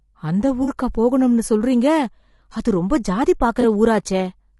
அந்த ஊருக்காப் போகணும்னு சொல்றீங்க. அது ரொம்ப ஜாதி பாக்குற ஊராச்சே.